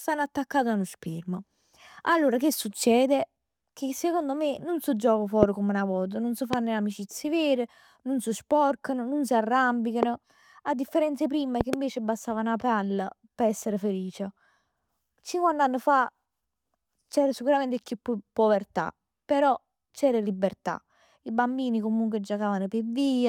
stann attaccat 'a nu scherm. Allora che succede? Che secondo me nun s' gioca for comm'a 'na vot. Nun s' fann le amicizie vere, nun s' sporcano, nun s'arrampicano. A differenz 'e primm che invece bastava 'na palla p' essere felic. Cinquant'ann fa c'era sicurament chiù povertà. Però c'era libertà. I bambini comunque giocavano p' vij.